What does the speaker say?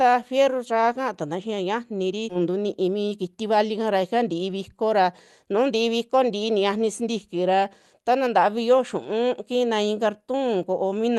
ta fierro cha kaatana xiiya yianiri ñuntu nii mi kiti valika ra ika ntii viko ra, nuu ntii viko nti nixani sintiki ra taa naa ntavii yo xiu'un kina i'i cartun koó mina